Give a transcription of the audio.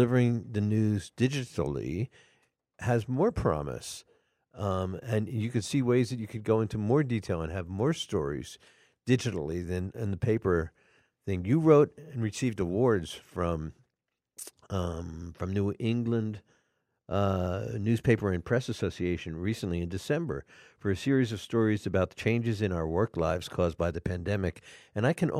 delivering the news digitally has more promise, um, and you could see ways that you could go into more detail and have more stories digitally than in the paper thing. You wrote and received awards from um, from New England Newspaper and Press Association recently in December for a series of stories about the changes in our work lives caused by the pandemic. And I can